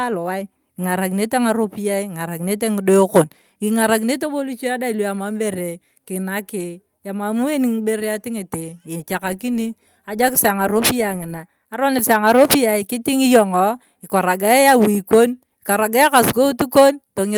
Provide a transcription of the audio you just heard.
aluwai ing’arakinete ng’aropiyae ing’arekinete ng’ide kon, ing’arakinete bo luchie dai luemam bere kinaki emamu eken ibere etingit ichakakini, ajokis angaropiyae ng’ina aronis ang’aropiyae kiting’i yong’o ikorogae awui kone, ikorogae ekasukout kon,